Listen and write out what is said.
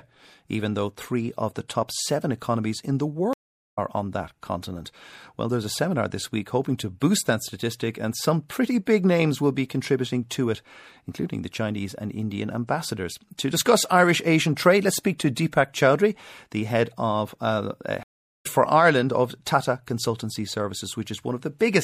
even though three of the top seven economies in the world are on that continent. Well, there's a seminar this week hoping to boost that statistic, and some pretty big names will be contributing to it, including the Chinese and Indian ambassadors. To discuss Irish Asian trade, let's speak to Deepak Chowdhury, the head of uh, for Ireland of Tata Consultancy Services, which is one of the biggest